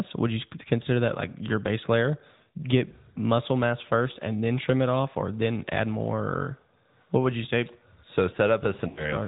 Would you consider that like your base layer? Get muscle mass first and then trim it off, or then add more? Or what would you say? So set up a scenario Start.